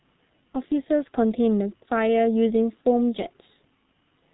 officers contained the fire using foam jets